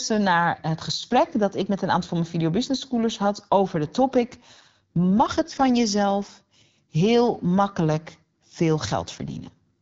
naar het gesprek dat ik met een aantal van mijn video business schoolers had over de topic: mag het van jezelf heel makkelijk veel geld verdienen?